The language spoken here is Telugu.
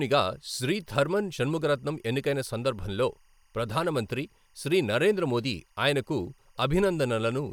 శ్రీ థర్ మన్ షణ్ముగరత్నం ఎన్నికైన సందర్భం లో ప్రధాన మంత్రి శ్రీ నరేంద్ర మోదీ ఆయనకు అభినందనలను